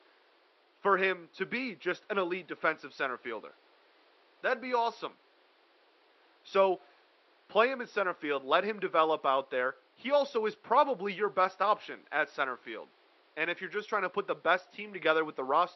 for him to be just an elite defensive center fielder. That'd be awesome. So play him in center field, let him develop out there. He also is probably your best option at center field. And if you're just trying to put the best team together with the roster